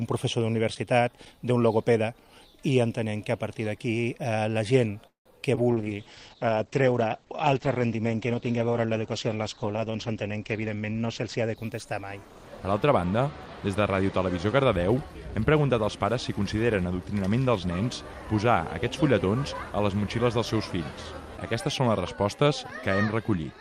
professor d'universitat, d'un logopeda, i entenem que a partir d'aquí eh, la gent que vulgui eh, treure altre rendiment que no tingui a veure amb l'educació en l'escola, doncs entenem que evidentment no se'ls ha de contestar mai. A l'altra banda, des de Ràdio Televisió Cardedeu, hem preguntat als pares si consideren adoctrinament dels nens posar aquests fulletons a les motxilles dels seus fills. Aquestes són les respostes que hem recollit.